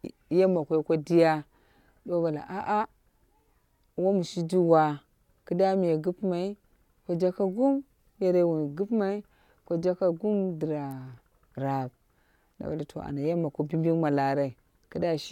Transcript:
yemma koi ko diya? Duwowu bale a'a wom shiji wa ki da miya gipimai ko jaka gum yerei wun gipimai ko jaka gum dira rap, na bale to ana yemma ko bimbing ma larai, kiduwa